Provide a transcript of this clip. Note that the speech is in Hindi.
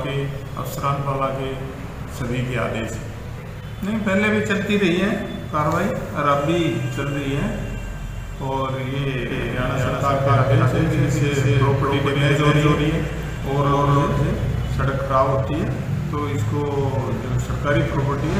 के अफसरान वाला के सभी के आदेश नहीं पहले भी चलती रही है कार्रवाई और अब भी चल रही है और ये हरियाणा सरकार के आदेश है कि इससे प्रॉपर्टी डैमेज हो रही है ओवरलोड से सड़क खराब होती है तो इसको जो सरकारी प्रॉपर्टी